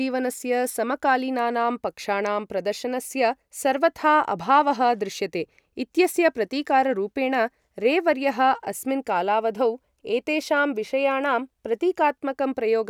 जीवनस्य समकालीनानां पक्षाणां प्रदर्शनस्य सर्वथा अभावः दृश्यते इत्यस्य प्रतिकाररूपेण, रे वर्यः अस्मिन् कालावधौ, एतेषां विषयाणां प्रतीकात्मकं प्रयोगम्